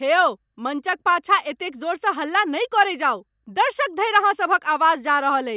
हे यौ, मञ्चक पाछाँ एतेक जोरसँ हल्ला नहि करै जाउ। दर्शक धरि अहाँ सभक आवाज जा रहल